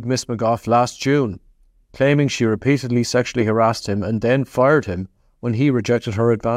Miss McGough last June, claiming she repeatedly sexually harassed him and then fired him when he rejected her